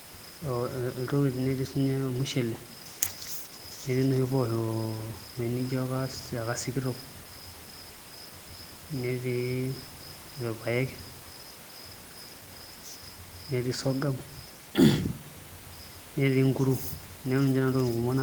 siinye ormushele netii inoshi poosho inoshi nijio aka sikitok netii irpaek, netii sorghum netii nkuru, neeku ninche nanu ntokitin kumok